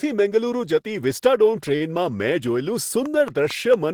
મેંગલુરુ જતી વિસ્ટાડોમ ટ્રેનમાં મેં જોયેલું સુંદર દૃશ્ય મને